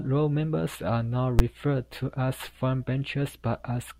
row members are not referred to as frontbenchers, but as